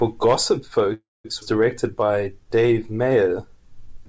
for "Gossip Folks" directed by Dave Meyers.